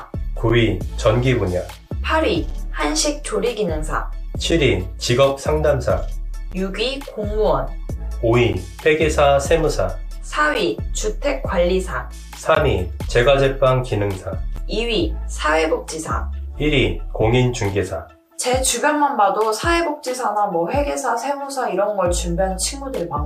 9위 전기 분야 8위 한식 조리 기능사 7위 직업 상담사 6위 공무원 5위 회계사 세무사 4위 주택관리사 3위 제과제빵 기능사 2위 사회복지사 1위 공인중개사 제 주변만 봐도 사회복지사나 뭐 회계사, 세무사 이런 걸 준비하는 친구들이